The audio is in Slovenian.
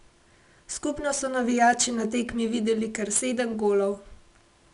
Skupno so navijači na tekmi videli kar sedem golov.